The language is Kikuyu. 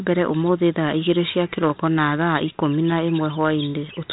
mbere ũmũthĩ thaa igĩrĩ cia kĩroko na thaa ikũmi na ĩmwe hwaĩ-inĩ